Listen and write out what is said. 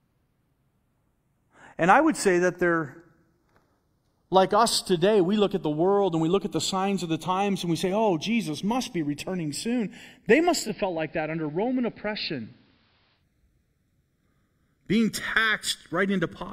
And I would say that they're like us today. We look at the world and we look at the signs of the times and we say, oh, Jesus must be returning soon. They must have felt like that under Roman oppression, being taxed right into